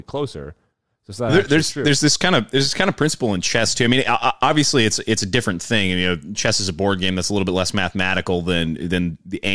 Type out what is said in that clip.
closer there, there's true. there's this kind of there's this kind of principle in chess too. I mean, obviously it's it's a different thing. You know, chess is a board game that's a little bit less mathematical than than the